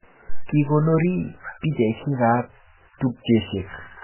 Kikonorii pichaishek ab tupcheshek